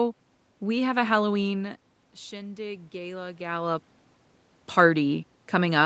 we have a Halloween shindig gala gala party coming up.